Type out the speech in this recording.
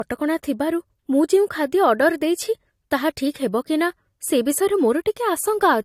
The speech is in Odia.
କଟକଣା ଥିବାରୁ, ମୁଁ ଯେଉଁ ଖାଦ୍ୟ ଅର୍ଡର ଦେଇଛି, ତାହା ଠିକ୍ ହେବ କି ନା, ସେ ବିଷୟରେ ମୋର ଟିକିଏ ଆଶଙ୍କା